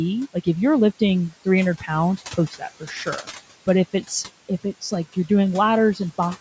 see. Like if you're lifting 300 pounds, post that for sure. But if it's if it's like you're doing ladders and box